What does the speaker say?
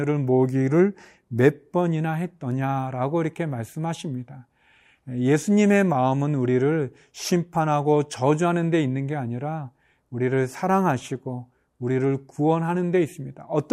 모기를몇 번이나 했더냐라고 이렇게 말씀하십니다. 예수님의 마음은 우리를 심판하고 저주하는 데 있는 게 아니라 우리를 사랑하시고 우리를 구원하는 데 있습니다.